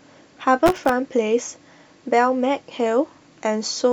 HarbourFront Place Balmeg Hill and Soo